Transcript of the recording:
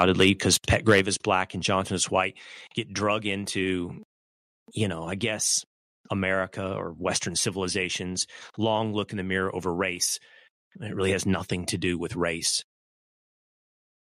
undoubtedly, because Petgrave is black and Johnson is white, get drug into, you know, I guess America or Western civilizations, long look in the mirror over race. It really has nothing to do with race.